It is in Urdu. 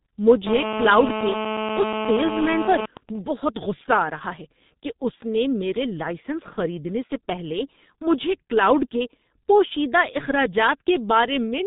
مجھے کلاؤڈ کے اس سیلز مین پر بہت غصہ آ رہا ہے کہ اس نے میرے لائسنس خریدنے سے پہلے مجھے کلاؤڈ کے پوشیدہ اخراجات کے بارے میں